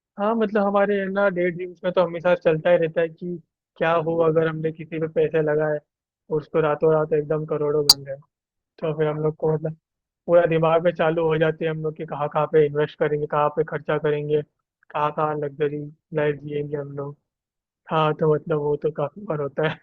हाँ मतलब हमारे है ना डे ड्रीम्स में तो हमेशा चलता ही रहता है कि क्या हो अगर हमने किसी पे पैसे लगाए और उसको रातों रात एकदम करोड़ों बन गए तो फिर हम लोग को मतलब पूरा दिमाग में चालू हो जाती है हम लोग कि कहाँ कहाँ पे इन्वेस्ट करेंगे कहाँ पे खर्चा करेंगे कहाँ कहाँ लग्जरी लाइफ जिएंगे हम लोग हाँ तो मतलब वो तो काफी बार होता है